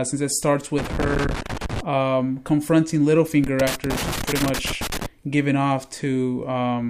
since it starts with her um, confronting Littlefinger after she's pretty much given off to um,